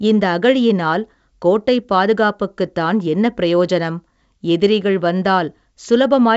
இந்த அகழியினால், கோட்டைப் பாதுகாப்புக்குத்தான் என்ன பிரயோஜனம், எதிரிகள் வந்தால், சுலபமாய்